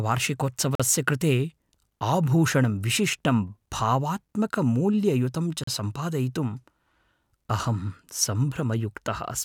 रजतवार्षिकोत्सवस्य कृते आभूषणं विशिष्टं भावात्मकमूल्ययुतं च संपादयितुं अहं संभ्रमयुक्तः अस्मि।